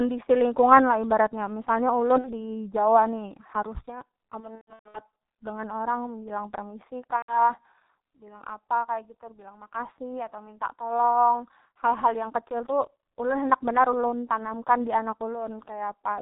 kondisi lingkungan lah ibaratnya misalnya ulun di jawa ni harusnya lewat dengan orang bilang permisi bilang apa kaya gitu bilang makasih atau minta tolong hal- hal yang kecil tu ulun handak tanamkan dianak ulun kaya apa